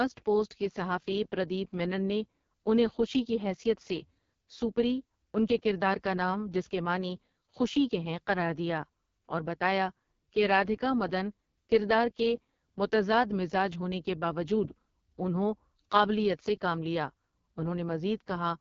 first post کے صحافیی پردیپ مینن نے انہیں خوشی کی حیثیت سے سوپری ان کے کردار کا نام جس کے معنی خوشی کے ہیںٕ قرار دیا اور بتایا کہ رادھیکا مدن کردار کے متضاد مزاج ہونے کے باوجود انہوں قابلیت سے کام لیا انہوں نے مزید کہا